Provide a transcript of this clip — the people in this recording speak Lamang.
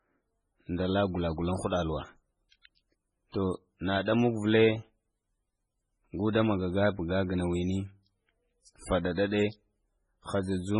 nda la gula gula un khana lawa to na ɗaman vle, ka tamaka ganau wini faɗaɗaɗe hajajugan